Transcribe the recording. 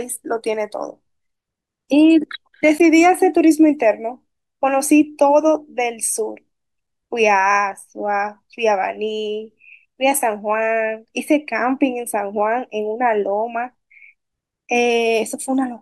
lo tiene todo? Y decidí hacer turismo interno. Conocí todo del sur. Fui a Asua, fui a Baní, fui a San Juan, hice camping en San Juan, en una loma. Eh, eso fue una